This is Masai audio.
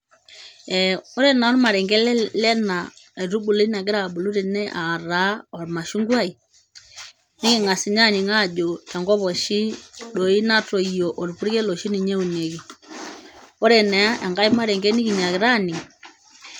Eh ore naa ormarenke lena aitubului nagira abulu tene ataa ormashungwai niking'as ninye aniny ajo enkop oshi doi natoyio orpurkel oshi ninye eunieki ore naa enkae marenge nikinyakita aning